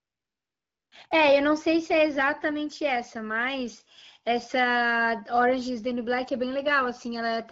É, eu não sei se é exatamente essa, mas essa Orange is the New Black é bem legal, assim, ela